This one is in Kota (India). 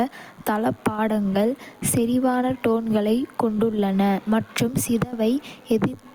தளபாடங்கள், செறிவான டோன்களைக் கொண்டுள்ளன மற்றும் சிதைவை